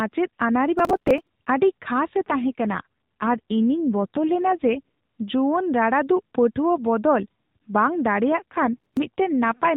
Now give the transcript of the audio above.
ᱨᱢᱟᱪᱮᱫ ᱟᱹᱱᱟᱹᱨᱤ ᱵᱟᱵᱚᱫᱛᱮ ᱟᱹᱰᱤ ᱠᱷᱟᱥᱼᱮ ᱛᱟᱦᱮᱸ ᱠᱟᱱᱟ, ᱟᱨ ᱤᱧᱤᱧ ᱵᱚᱛᱚᱨ ᱞᱮᱱᱟ ᱡᱮ ᱡᱩᱣᱟᱹᱱ ᱨᱟᱲᱟᱫᱩᱜ ᱯᱟᱹᱴᱷᱩᱣᱟᱹ ᱵᱚᱫᱚᱞ ᱵᱟᱝ ᱫᱟᱲᱮᱭᱟᱜ ᱠᱷᱟᱱ ᱢᱤᱫᱴᱟᱝ ᱱᱟᱯᱟᱭ